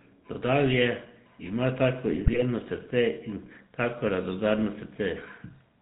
Dodal je: "Ima tako izjemno srce in tako radodarno srce.